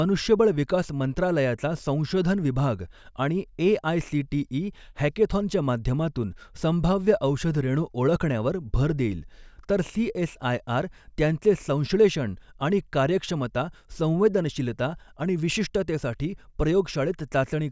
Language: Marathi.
मनुष्यबळ विकास मंत्रालयाचा संशोधन विभाग आणि एआयसीटीई हॅकॆथॉनच्या माध्यमातून संभाव्य औषध रेणू ओळखण्यावर भर देईल तर सीएसआयआर त्यांचे संश्लेषण आणि कार्यक्षमता, संवेदनशीलता आणि विशिष्टतेसाठी प्रयोगशाळेत चाचणी